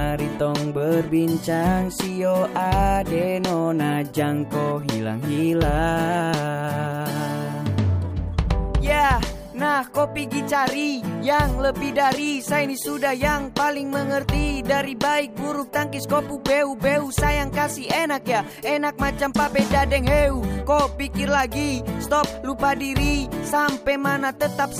Mari tong berbincang Sio adeno najang ko hilang-hilang Nah kau pergi cari yang lebih dari Saya ini sudah yang paling mengerti Dari baik buruk tangkis kopu beu beu Sayang kasih enak ya Enak macam pape dadeng heu Kau pikir lagi stop lupa diri Sampai mana tetap